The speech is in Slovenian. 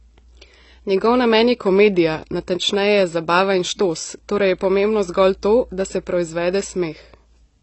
Njegov namen je komedija, natančneje, zabava in štos, torej je pomembno zgolj to, da se proizvede smeh.